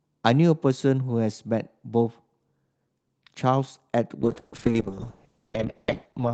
I knew a person who has met both Charles Edward Faber and Emma